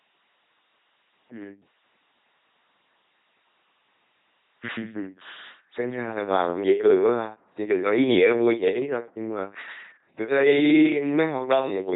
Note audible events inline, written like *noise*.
ừ. *laughs* Tính ra là bà cũng dễ cười quá ha. Chương trình đó ý nghĩa vui giải trí thật nhưng mà tôi thấy mấy hoạt động của